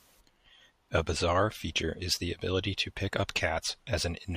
A bizarre feature is the ability to pick up cats as an